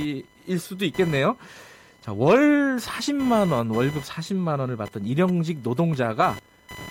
얘기일 수도 있겠네요. 자, 월 40만 원, 월급 40만 원을 받던 일형직 노동자가